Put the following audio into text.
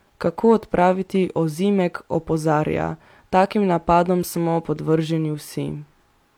Kako odpraviti Ozimek opozarja: "Takim napadom smo podvrženi vsi.